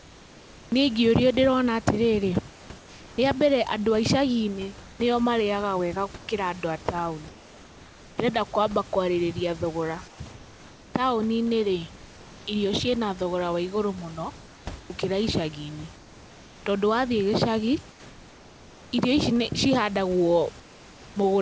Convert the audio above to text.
Niĩ ingĩũrio ndĩrona atĩrĩrĩ, rĩa mbere andũ a icagi-inĩ, nĩo marĩaga wega gũkĩra andũ a taũni. Ndĩrenda kũamba kũarĩrĩria thogora. Tauninĩ-rĩ, irio ciĩna thogora waigũrũ mũno gũkĩra icagi-inĩ, tondũ wathiĩ gĩcagĩ, irio ici cihandagũo mũgũnda